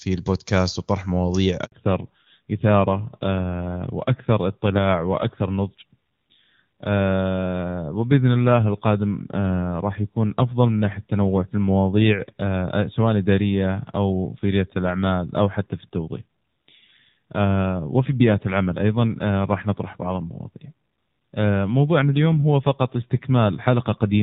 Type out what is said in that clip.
في البودكاست وطرح مواضيع أكثر إثارة آه وأكثر اطلاع وأكثر نضج آه وباذن الله القادم آه راح يكون افضل من ناحيه التنوع في المواضيع آه سواء اداريه او في رياده الاعمال او حتى في التوظيف آه وفي بيئات العمل ايضا آه راح نطرح بعض المواضيع آه، موضوعنا اليوم هو فقط استكمال حلقة قديمة